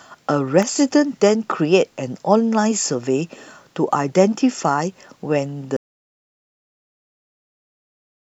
a resident then created an online survey to identify when the